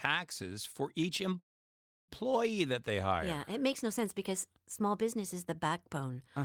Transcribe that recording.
taxes for each employee that they hire. Yeah, it makes no sense because small business is the backbone uh,